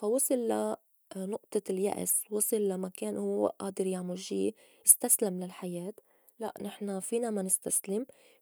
وصل لا نُقطة اليأس وصل لا مكان هوّ ما بئ آدر يعمُل شي استسلم للحياة. لأ نحن فينا ما نستسلم